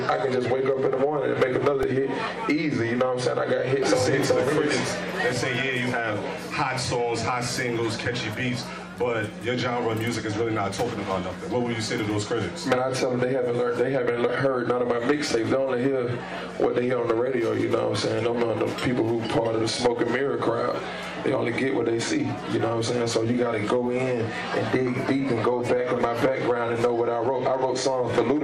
I can just wake up in the morning and make another hit easy. You know what I'm saying? I got hits on hits the critics, They say, yeah, you have hot songs, hot singles, catchy beats but your genre of music is really not talking about nothing. What would you say to those critics? Man, I tell them they haven't learned, they haven't heard none of my mixtapes. They only hear what they hear on the radio. You know what I'm saying? I'm on the people who part of the smoke and mirror crowd. They only get what they see. You know what I'm saying? So you gotta go in and dig deep and go back on my background and know what I wrote. I wrote songs for